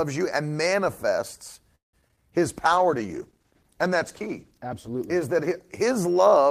loves you, and manifests his power to you. And that's key. Absolutely. Is that his love,